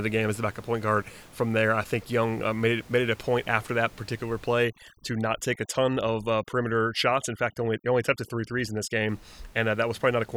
the game as the backup point guard. From there, I think Young uh, made, it, made it a point after that particular play to not take a ton of uh, perimeter shots. In fact, only he only attempted three threes in this game, and uh, that was probably not a